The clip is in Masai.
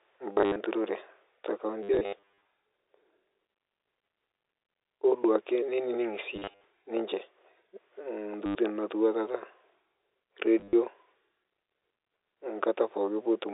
enturore te kaunti ai ooduaki nenining sii ninche ntokitin nawuatata redio ankataa pookin peetum,